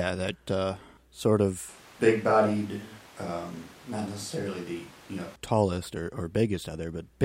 that uh, sort of big bodied, um, not necessarily the you know tallest or, or biggest out there, but